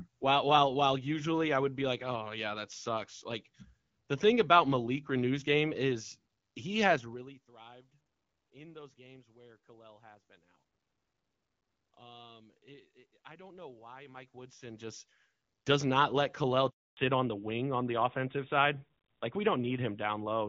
while while while usually I would be like, oh yeah, that sucks. Like the thing about Malik Reneau's game is he has really thrived in those games where Kel'el has been out. Um, it, it, I don't know why Mike Woodson just does not let Kel'el sit on the wing on the offensive side. Like we don't need him down low.